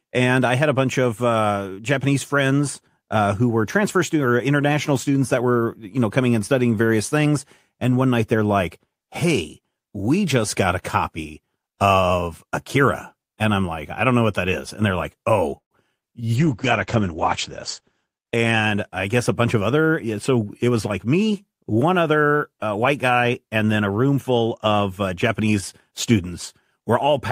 and I had a bunch of uh, Japanese friends uh, who were transfer students or international students that were, you know, coming and studying various things. And one night they're like, hey, we just got a copy of Akira. And I'm like, I don't know what that is. And they're like, oh, you got to come and watch this. And I guess a bunch of other, so it was like me, one other uh, white guy, and then a room full of uh, Japanese students were all